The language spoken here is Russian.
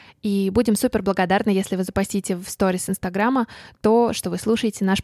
и будем супер благодарны, если вы запостите в сторис Инстаграма то, что вы слушаете наш